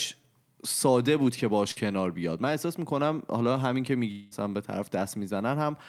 ساده بود که باش کنار بیاد من احساس میکنم حالا همین که میگی مثلا به طرف دست میزنن هم